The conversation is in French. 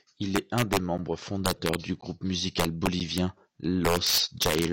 Il est un des membres fondateurs du groupe musical bolivien Los